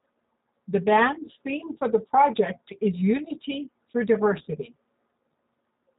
The band's theme for the project is "Unity Through Diversity".